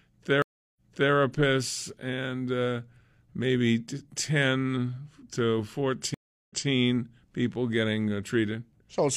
therapists and. Uh, maybe t- 10 to 14 people getting uh, treated. So it's